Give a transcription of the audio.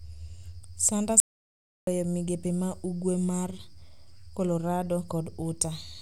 Sanders oloyo migepe ma ugwe mar Colorado kod Utah